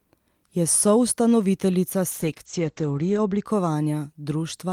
Je soustanoviteljica sekcije teorije oblikovanja Društva